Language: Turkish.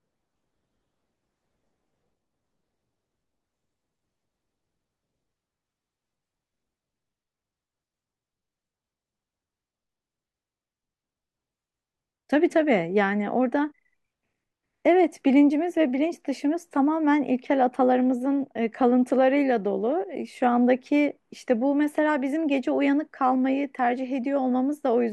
Tabii tabii yani orada Evet, bilincimiz ve bilinç dışımız tamamen ilkel atalarımızın e, kalıntılarıyla dolu. E, Şu andaki işte bu mesela bizim gece uyanık kalmayı tercih ediyor olmamız da o